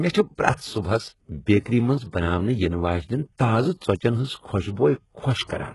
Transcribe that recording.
مےٚ چِھ پریتھ صبحس بیکری منٛز بناونہٕ ینہٕ واجِنین تازٕ ژوچین ہنز خوشبو خو٘ش كران